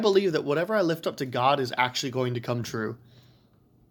believe that whatever I lift up to God is actually going to come true.